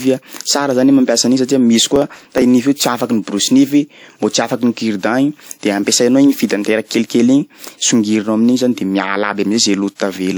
a, tsara zany iha mampiasa an'igny koa satria misy koa tay nify io tsy afaky ny borosy nify mbo tsy afaky ny cure dent igny de ampiasainao igny fil dentaire kelikely igny songirinao amin'igny zany de miala aby am'zay zay loto tavela